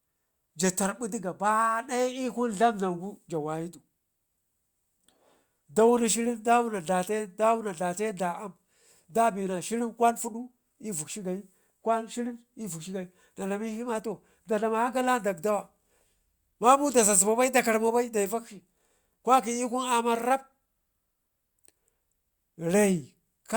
ja tarbidu gabada ya l'kun dlamdlamgu ja wayidu dauni shirrin dauna da dlayin dauna da dlayi da aam dabena shirin kwan fudu l'vikshi gayai shirin l'vikshi gayi namikshi lmato da dlama ankal na dak dawa mamu da zazba bai da karma bai, kwaki l'kun amman rab rai